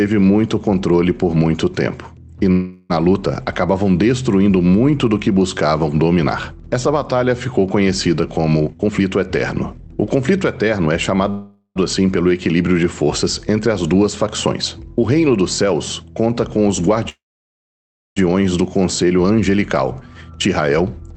muito controle por muito tempo, e na luta acabavam destruindo muito do que buscavam dominar. Essa batalha ficou conhecida como Conflito Eterno. O conflito eterno é chamado assim pelo equilíbrio de forças entre as duas facções. O Reino dos Céus conta com os Guardiões do Conselho Angelical, Tirael,